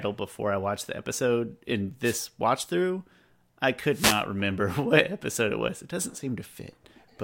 before I watched the episode in this watch through, I could not remember what episode it was. It doesn't seem to fit